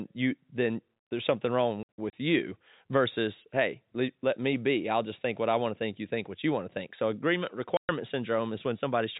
you then there's something wrong with you versus, hey, le- let me be. I'll just think what I want to think. You think what you want to think. So, agreement requirement syndrome is when somebody's